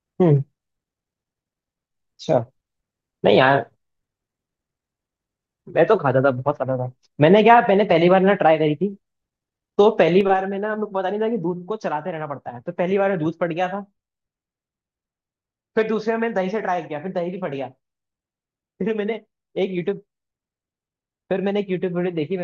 हम्म अच्छा नहीं यार मैं तो खाता था बहुत खाता था मैंने क्या मैंने पहली बार ना ट्राई करी थी तो पहली बार में ना हम लोग को पता नहीं था कि दूध को चलाते रहना पड़ता है तो पहली बार में दूध फट गया था फिर दूसरे में मैंने दही से ट्राई किया फिर दही भी फट गया फिर मैंने एक यूट्यूब फिर मैंने एक यूट्यूब वीडियो देखी मैंने